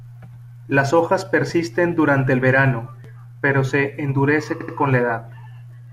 Las hojas persisten durante el verano, pero se endurece con la edad.